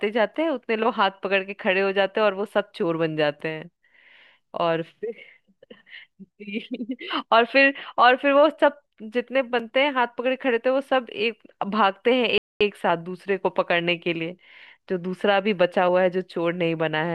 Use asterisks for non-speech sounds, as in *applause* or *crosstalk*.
जाते हैं उतने लोग हाथ पकड़ के खड़े हो जाते हैं और वो सब चोर बन जाते हैं और फिर जी। *laughs* और फिर और फिर वो सब जितने बनते हैं हाथ पकड़े खड़े थे वो सब एक भागते हैं एक साथ दूसरे को पकड़ने के लिए जो दूसरा भी बचा हुआ है जो चोर नहीं बना